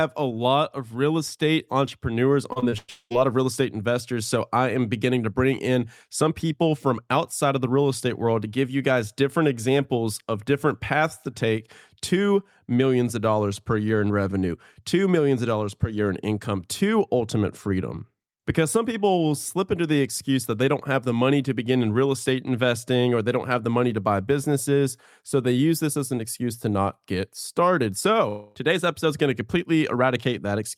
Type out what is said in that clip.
have a lot of real estate entrepreneurs on this show, lot of real estate investors. So I am beginning to bring in some people from outside of the real estate world to give you guys different examples of different paths to take to millions of dollars per year in revenue, two millions of dollars per year in income, to ultimate freedom. Because some people will slip into the excuse that they don't have the money to begin in real estate investing or they don't have the money to buy businesses. So they use this as an excuse to not get started. So today's episode is going to completely eradicate that